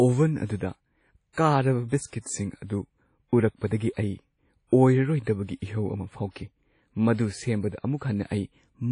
Oven ꯑꯗꯨꯗ ꯀꯥꯔꯕ ꯕꯤꯁꯀꯤꯠꯁꯤꯡ ꯑꯗꯨ ꯎꯔꯛꯄꯗꯒꯤ ꯑꯩ ꯑꯣꯏꯔꯔꯣꯏꯗꯕꯒꯤ ꯏꯍꯧ ꯑꯃ ꯐꯥꯎꯈꯤ ꯫ ꯃꯗꯨ ꯁꯦꯝꯕꯗ ꯑꯃꯨꯛ ꯍꯟꯅ ꯑꯩ